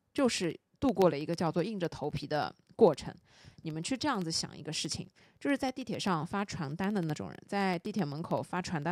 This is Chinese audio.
就是度过了一个叫做硬着头皮的过程。你们去这样子想一个事情，就是在地铁上发传单的那种人，在地铁门口发传单